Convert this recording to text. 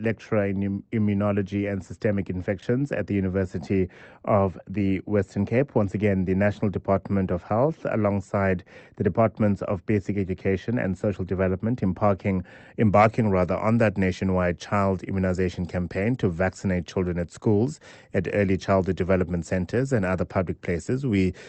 lecturer in immunology and systemic infections at the University of the Western Cape. Once again, the National Department of Health, alongside the Departments of Basic Education and Social Development, embarking, embarking rather on that nationwide child immunization campaign to vaccinate children at schools, at early childhood development centers, and other public places. We